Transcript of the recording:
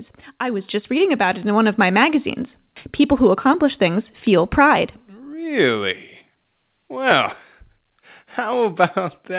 is. I was just reading about it in one of my magazines. People who accomplish things feel pride. Really? Well, how about